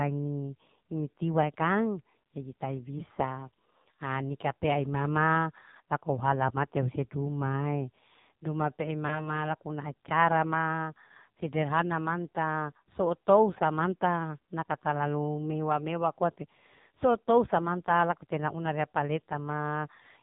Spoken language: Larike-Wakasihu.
ini imitiwa kang idi tai bisa ha nika pea imama lako halamate hise dumae. dume pei mama lakuna acara ma sederhana manta soto samanta naka talalu mewa. mewa kuate sotou samanta laku tena una paletama